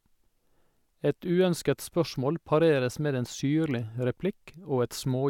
Et uønsket spørsmål pareres med en syrlig replikk og et